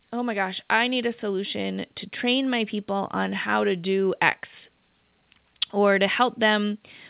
"Oh my gosh, I need a solution to train my people on how to do X or to help them